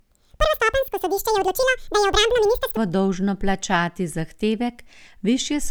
Prvostopenjsko sodišče je odločilo, da je obrambno ministrstvo dolžno plačati zahtevek, višje